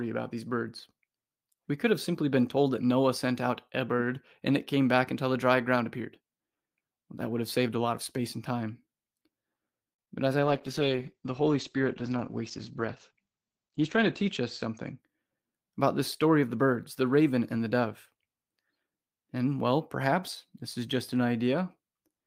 about these birds? We could have simply been told that Noah sent out a bird and it came back until the dry ground appeared. That would have saved a lot of space and time. But as I like to say, the Holy Spirit does not waste his breath. He's trying to teach us something about this story of the birds, the raven and the dove. And, well, perhaps this is just an idea.